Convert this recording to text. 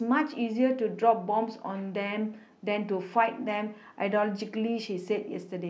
much easier to drop bombs on them than to fight them ideologically she said yesterday